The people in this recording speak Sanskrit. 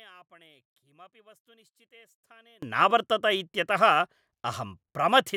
आपणे किमपि वस्तु निश्चिते स्थाने नावर्तत इत्यतः अहं प्रमथितः।